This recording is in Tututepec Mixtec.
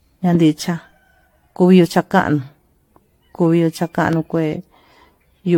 nandicha, koyuu chakano kuyuu chakanu kue yuu